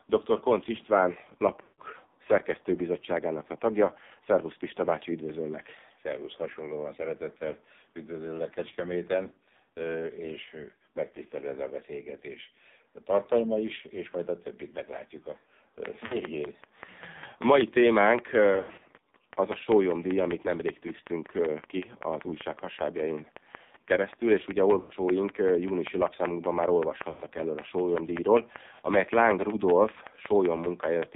dr. Konc István, lapunk szerkesztőbizottságának a tagja. Szervusz Pista bácsi, üdvözöllek! Szervusz, hasonlóan szeretettel üdvözöllek Kecskeméten, és megtisztelő ez a beszélgetés a tartalma is, és majd a többit meglátjuk a végén. A mai témánk az a sólyomdíj, amit nemrég tűztünk ki az újság hasábjain keresztül, és ugye olvasóink júniusi lapszámunkban már olvashattak előre a Sólyom díjról, amelyet Láng Rudolf Sólyom munkájára